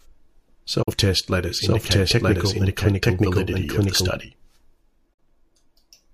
Self-test letters indicate technical and clinical validity of the study.